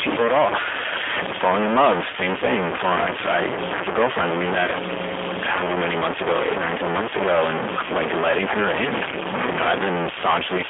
people at all. Falling in love, same thing. Fall, I've I have a girlfriend, and we met however many months ago, eight, nine, ten months ago, and like letting her in Mm-hmm. You know, mm-hmm. I've been staunchly